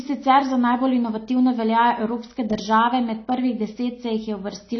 sicer za najbolj inovativne veljajo evropske države, med prvih deset se jih je uvrstilo